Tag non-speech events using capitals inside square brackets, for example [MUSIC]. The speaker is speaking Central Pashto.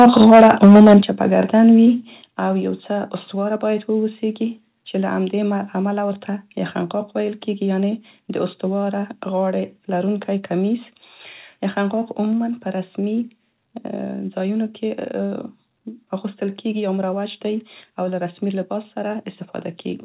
قاق غاړه عموماً چپه ګردن وي او یو څه استواره باید واوسیګي چې له همدې امله ورته یخن قاق ویل کیګي یعنې د استواره غاړې لرونکی کمیس. [HESITATION] یخن قاق عموماً په رسمي [HESITATION] ځایونو کې اغوستل کیګي یا مروج دی او له رسمي لباس سره استفاده کیګي.